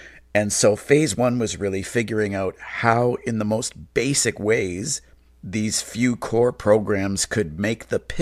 And so phase one was really figuring out how, in the most basic ways, these few core programs could make the